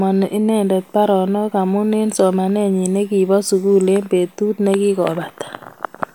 inenendet baronok amu eng somanenyi nekibo sukul eng betut nekikobata.